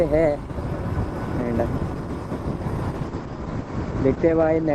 हैं एंड देखते हैं भाई